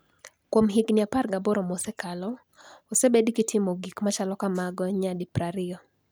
Kuom higinii 18 mosekalo, osebed kitimo gik machalo kamago niyadi 20.